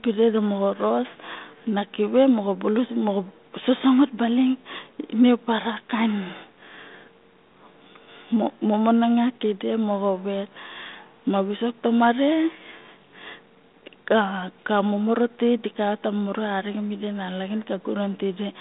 tide mo ros na kive mo bulus mo sosongot baling ine pa rakaen mo momongong yat ide moxo vet ma visok tomare ka ka momoru ti di kaiot ka momoru rixen mide nalaxin na gunon tide